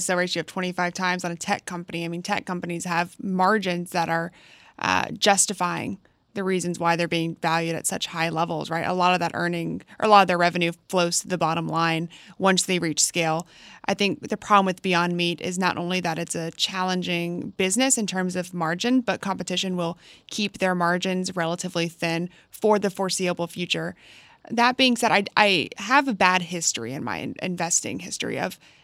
to ratio of 25 times on a tech company, I mean, tech companies have margins that are uh, justifying the reasons why they're being valued at such high levels, right? A lot of that earning or a lot of their revenue flows to the bottom line once they reach scale. I think the problem with Beyond Meat is not only that it's a challenging business in terms of margin, but competition will keep their margins relatively thin for the foreseeable future. That being said, I, I have a bad history in my investing history of